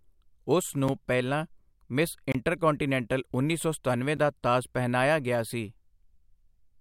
ਉਸ ਨੂੰ ਪਹਿਲਾਂ ਮਿਸ ਇੰਟਰਕਾਂਟੀਨੈਂਟਲ ਉੱਨੀ ਸੌ ਸਤਨਵੇਂ ਦਾ ਤਾਜ ਪਹਿਨਾਇਆ ਗਿਆ ਸੀ।